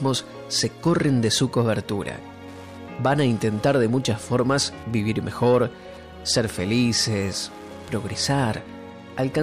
mismos se corren de su cobertura. Van a intentar de muchas formas vivir mejor, ser felices, progresar, alcanzar